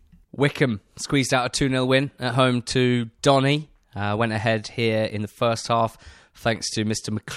Wycombe squeezed out a 2 0 win at home to Donny. Uh, went ahead here in the first half thanks to Mr.